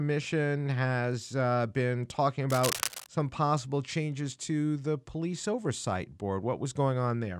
Commission has uh, been talking about some possible changes to the Police Oversight Board. What was going on there?